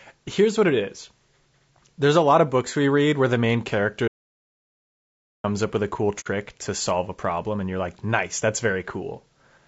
Here's what it is there's a lot of books we read where the main character comes up with a cool trick to solve a problem, and you're like, nice, that's very cool.